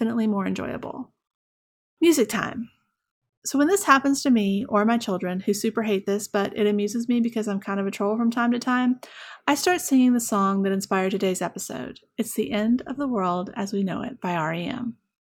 infinitely more enjoyable. Music time. So, when this happens to me or my children, who super hate this, but it amuses me because I'm kind of a troll from time to time, I start singing the song that inspired today's episode. It's The End of the World as We Know It by REM.